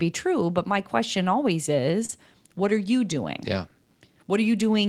be true, but my question always is, what are you doing? Yeah. What are you doing